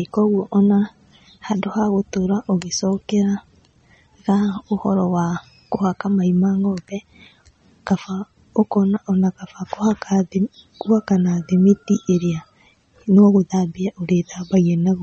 koguo ona handũ hagũtũra ũgĩcokeraga ũhoro wa kũhaka mai ma ng'ombe kaba, ũkona onakaba kũhaka gwaka na thimiti ĩrĩa no gũthambia ũrĩthambagia na